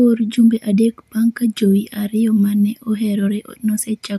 ooro jumbe adek bang’ ka joi ariyo ma ne oherore nosechako